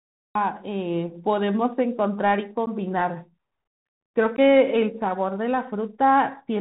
acá eh, podemos encontrar y combinar. Creo que el sabor de la fruta